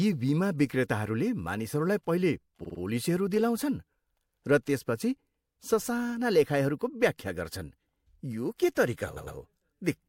यी बिमा विक्रेताहरूले मानिसहरूलाई पहिले पोलिसीहरू दिलाउँछन् र त्यसपछि ससाना लेखाइहरूको व्याख्या गर्छन्। यो के तरिका हो? दिक्क